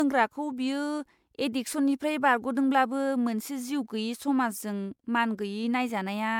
लोंग्राखौ बियो एड्डिकसननिफ्राय बारग'दोंब्लाबो मोनसे जिउ गैयै समाजजों मानगैयै नायजानाया